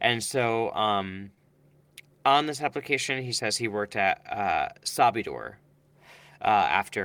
And so. Um, on this application, he says he worked at uh, Sobibor uh, after